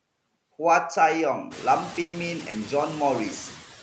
Hua Chai Yong Lam Pin Min and John Morrice